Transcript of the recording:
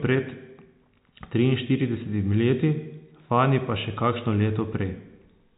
pred triinštiridesetimi leti, Fani pa še kakšno leto prej.